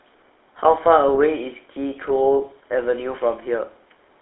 how far away is Kee Choe Avenue from here